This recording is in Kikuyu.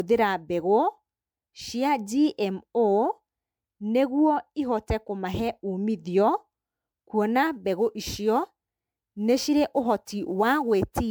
kũhũthĩra mbegũ cia GMO, nĩguo ihote kũmahe umithio, kuona mbegũ icio, nĩ cirĩ ũhoti wa gwĩtiria